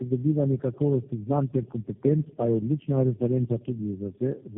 pridobivanje kakovostnih znanj ter kompetenc pa je odlična referenca tudi za vse